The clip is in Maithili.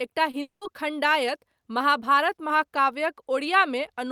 एकटा हिन्दू खण्डायत, महाभारत महाकाव्यक ओड़ियामे अनुवाद